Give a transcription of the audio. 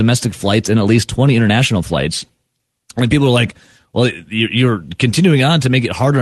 domestic flights, and at least 20 international flights. And people are like, well, you're continuing on to make it harder